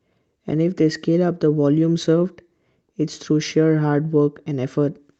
and if they scale up the volume served it's through sheer hard work and effort